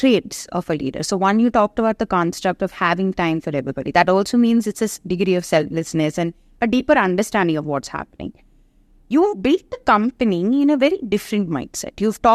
traits of a leader. So, one, you talked about the construct of having time for everybody. That also means it's a degree of selflessness and a deeper understanding of what's happening. You've built the company in a very different mindset. You've